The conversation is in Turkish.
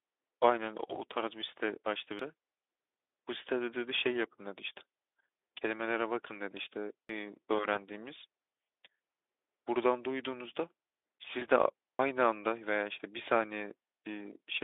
aynen o tarz bir site açtı bize. Bu sitede dedi şey yapın dedi işte. Kelimelere bakın dedi işte e, öğrendiğimiz. buradan duyduğunuzda siz de a- aynı anda veya işte bir saniye e,